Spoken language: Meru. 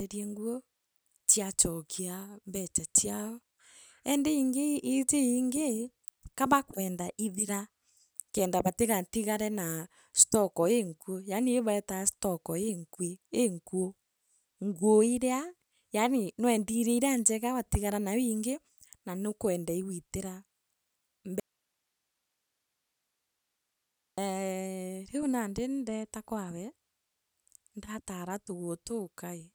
chia chokia mbecha chiao eendi iiji iingii kabakwenda ithira kenda batigatigare na stoko inkuu yeeni ii beetaa stoko inkui nguu iria yaani nwedine iria njega watigara naiu ingi na nukwenda igwitira mbecha eee riu nandi ndetaa kwawe ndaatara tuguu tukai